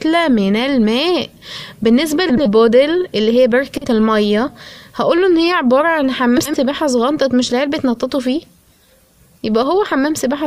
كتلة من الماء بالنسبة للبودل اللي هي بركة المية هقوله ان هي عبارة عن حمام سباحة صغنطت مش العيال بيتنططوا فيه يبقى هو حمام سباحة